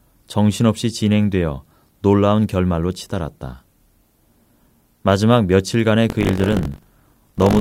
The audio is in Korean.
정신없이 진행되어 놀라운 결말로 치달았다. 마지막 며칠간의 그 일들은 너무도